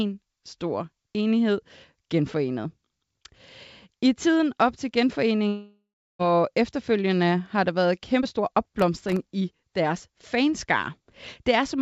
en stor enighed genforenet. I tiden op til genforeningen og efterfølgende har der været kæmpestor opblomstring i deres fanskar. Det er som